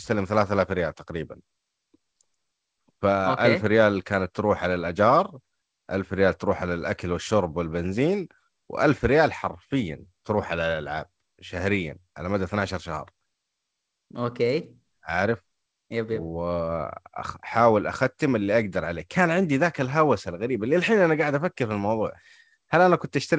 استلم 3000 ريال تقريبا ف 1000 ريال كانت تروح على الاجار 1000 ريال تروح على الاكل والشرب والبنزين و1000 ريال حرفيا تروح على الالعاب شهريا على مدى 12 شهر اوكي عارف يب يب واحاول اختم اللي اقدر عليه كان عندي ذاك الهوس الغريب اللي الحين انا قاعد افكر في الموضوع هل انا كنت اشتري